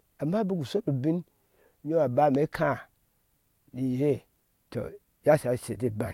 unyom a ba méé káá ni iye tɔ iye asha ashete ban